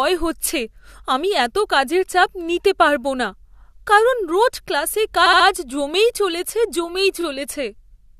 ভয় হচ্ছে আমি এতো কাজের চাপ নিতে পারব না, কারণ রোজ ক্লাসে কাজ জমেই চলেছে জমেই চলেছে!